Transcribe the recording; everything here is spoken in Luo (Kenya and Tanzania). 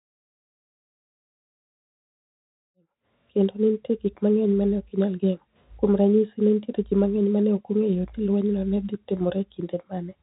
e kinide mag lweniyno, ni e niitie gik manig'eniy ma ni e ok niyal genig'o, kenido ni e niitie gik manig'eniy ma ni e ok niyal genig'o. Kuom raniyisi, ni e niitie ji manig'eniy ma ni e ok onig'eyo nii lweniyno ni e dhi timore e kinide mani e.